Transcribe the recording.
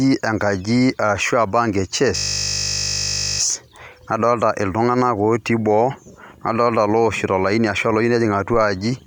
enkaji arashu bank e Chase, mnadolita itlung'anak ootii boo, nadolita ilooshito olaini arashu ilooyieu nejing' atua aji